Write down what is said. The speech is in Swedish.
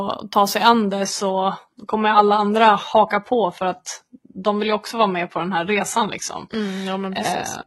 och ta sig an det så kommer alla andra haka på för att de vill ju också vara med på den här resan liksom. Mm, ja, eh,